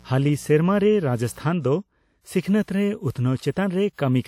ᱦᱟᱹᱞᱤ ᱥᱮᱨᱢᱟ ᱨᱮ, ᱨᱟᱡᱥᱛᱷᱟᱱ ᱫᱚ ᱥᱤᱠᱷᱱᱟᱹᱛ ᱨᱮ ᱩᱛᱱᱟᱹᱣ ᱪᱮᱛᱟᱱ ᱨᱮᱭ ᱠᱟᱹᱢᱤ